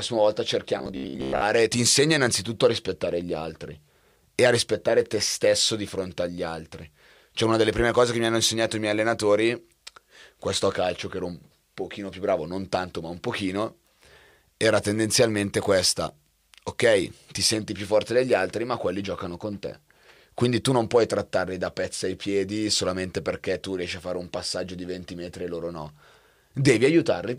prossima volta cerchiamo di migliorare ti insegna innanzitutto a rispettare gli altri e a rispettare te stesso di fronte agli altri cioè una delle prime cose che mi hanno insegnato i miei allenatori, questo a calcio che ero un pochino più bravo, non tanto ma un pochino, era tendenzialmente questa. Ok, ti senti più forte degli altri, ma quelli giocano con te. Quindi tu non puoi trattarli da pezzi ai piedi solamente perché tu riesci a fare un passaggio di 20 metri e loro no. Devi aiutarli